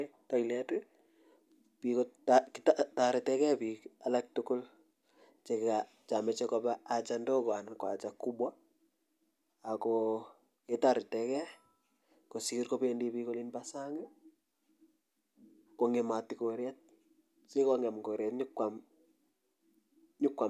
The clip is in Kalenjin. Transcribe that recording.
toilet, toretegei piko tugul chemachei kopa haja kibwa ana ko mdogo, ako ketaretege kosir kobendi biik Olin bo sang kong'emati goret ngongem koret nyokwam